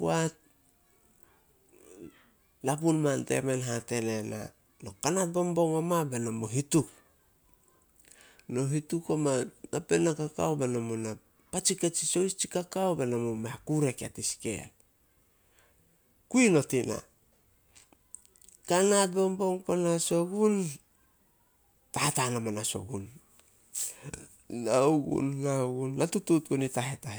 poat, lapun man temen hate ne na, "No kanat bobong oma be no mu hituk. No hituk oma napeen na kakao be no mu na patsik atsi sohis tsi kakao be no mu me hakurek ya tin skel." Kui not i na. kanat bobong panas ogun, tataan amanas ogun. Nao gun- nao gun, na tutuut gun i Tahetahe